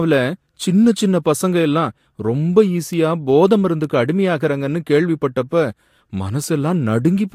சின்னச் சின்ன பசங்க எல்லாம் ரொம்ப ஈசியா போதை மருந்துக்கு அடிமையாகுறாங்கன்னு கேள்விப்பட்டப்ப மனசெல்லாம் நடுங்கிப்